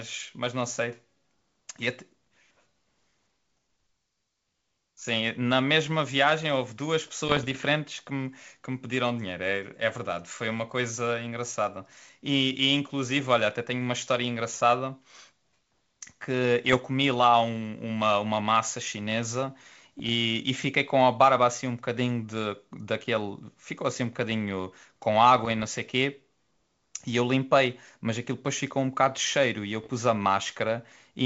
mas, mas não sei. E at- Sim, na mesma viagem houve duas pessoas diferentes que me, que me pediram dinheiro, é, é verdade, foi uma coisa engraçada. E, e, inclusive, olha, até tenho uma história engraçada que eu comi lá um- uma, uma massa chinesa e, e fiquei com a barba assim um bocadinho de, daquele, ficou assim um bocadinho com água e não sei quê. E eu limpei, mas aquilo depois ficou um bocado de cheiro e eu pus a máscara e